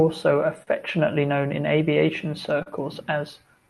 also affectionately known in aviation circles as